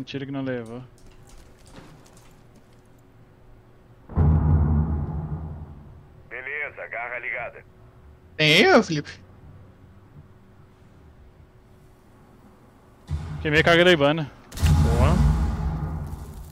Mentira que não levou. morrer, Felipe. Queimei a carga da Ibana. Boa.